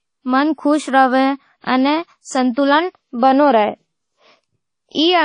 मन खुश रहै अने संतुलन बनी रहे।